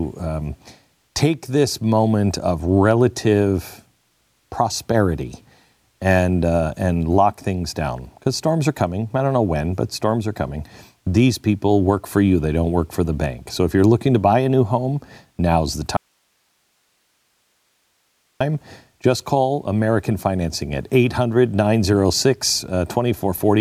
um, take this moment of relative prosperity and uh, and lock things down because storms are coming. I don't know when, but storms are coming. These people work for you; they don't work for the bank. So if you're looking to buy a new home, now's the time. time. Just call American Financing at 800 906 uh, 2440.